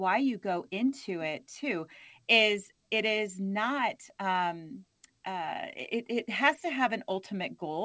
why you go into it too is it is not. Um, uh, it, it has to have an ultimate